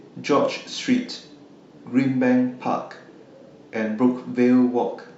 George Street Greenbank Park and Brookvale Walk